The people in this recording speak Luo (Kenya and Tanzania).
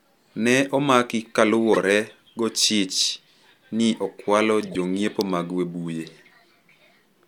Ne omaki kaluwore go chich ni okwalo jang'iepo mag Webuye